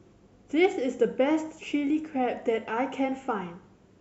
this is the best Chilli Crab that I can find